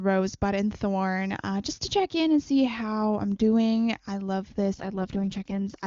rosebud and thorn uh, just to check in and see how I'm doing. I love this. I love doing check ins.